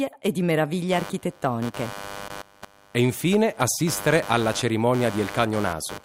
e di meraviglie architettoniche. E infine assistere alla cerimonia di El Cañonaso,